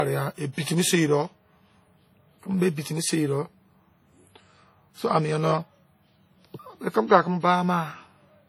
area ebi timi sei do so ani no ah ba keme ba